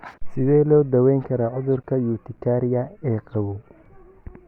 Sidee loo daweyn karaa cudurka urtikaria ee qabow?